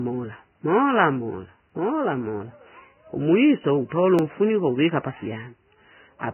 mola, mola- mola, mola- mola, mwiso witolu mfuniho, wuviha pahyanya,